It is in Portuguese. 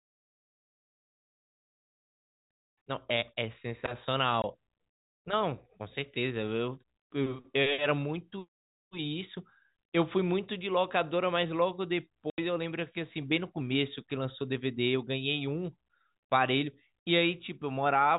Não, é, é sensacional. Não, com certeza. Eu, eu, eu era muito isso. Eu fui muito de locadora, mas logo depois eu lembro que assim, bem no começo que lançou o DVD, eu ganhei um parelho. E aí, tipo, eu morava